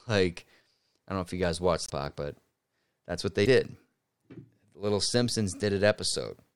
Like, I don't know if you guys watched Park, but that's what they did. little Simpsons did it episode.